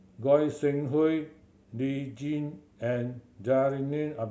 Goi Seng Hui Lee Tjin and Zarinah